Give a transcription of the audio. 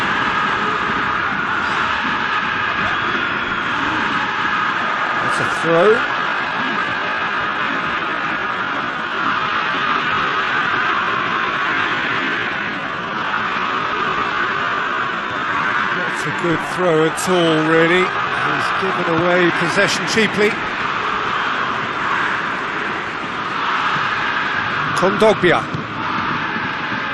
That's a throw. Not a good throw at all, really. He's given away possession cheaply. Kondogbia.